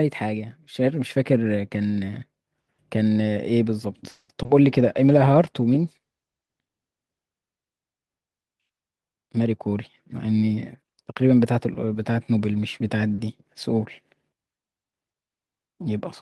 حاجه مش عارف مش فاكر كان كان ايه بالظبط طب قول لي كده ايميلا هارت ومين ماري كوري مع اني تقريبا بتاعه ال... بتاعه نوبل مش بتاعه دي بس قول يبقى